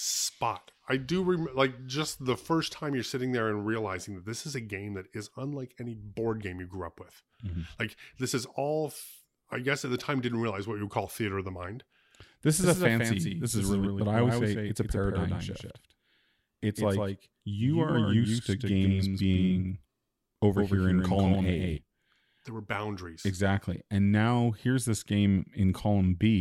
spot. I do remember, like, just the first time you're sitting there and realizing that this is a game that is unlike any board game you grew up with. Mm-hmm. Like, this is all, I guess at the time, didn't realize what you would call theater of the mind. This is a fancy, this is really, but I always say it's a paradigm shift. It's like you are used to games being over here in column A there were boundaries exactly and now here's this game in column b